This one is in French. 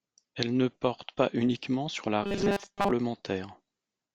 Elle ne porte pas uniquement sur la réserve parlementaire.